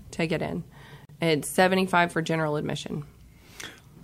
to get in. It's 75 for general admission.